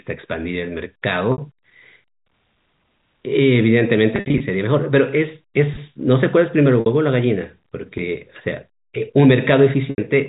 expandir el mercado Eh, Evidentemente sí, sería mejor, pero es, es, no sé cuál es primero, el huevo o la gallina, porque, o sea, eh, un mercado eficiente